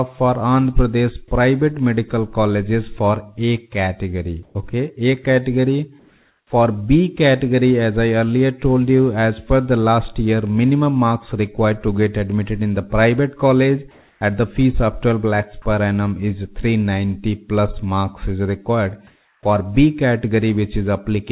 for Andhra Pradesh private medical colleges for A category okay A category for B category, as I earlier told you, as per the last year, minimum marks required to get admitted in the private college at the fees of 12 lakhs per annum is 390 plus marks is required for B category which is applicable